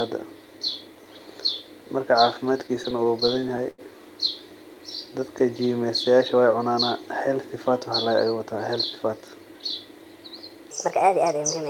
gadaa aad iyo aad ayuu ufican yahay